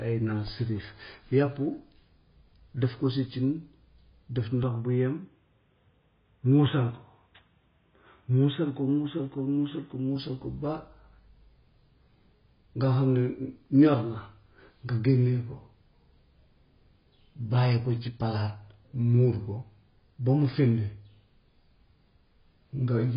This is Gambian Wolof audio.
ay naa sifif yàpp def ko si cin, def ndox bu yem, muusal ko, muusal ko muusal ko muusal ko muusal ko ba nga xam ne ñor na, nga génnee ko, bàyyi ko ci palaat, muur ko ba mu fendi, nga